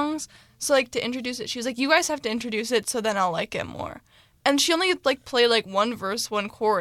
songs. So like to introduce it, she was like, "You guys have to introduce it, so then I'll like it more." And she only like played like one verse, one chorus